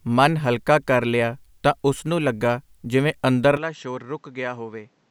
ਮਨ ਹਲਕਾ ਕਰ ਲਿਆ ਤਾਂ ਉਸਨੂੰ ਲੱਗਾ ਜਿਵੇ ਅੰਦਰਲਾ ਸ਼ੋਰ ਰੁਕ ਗਿਆ ਹੋਵੇ .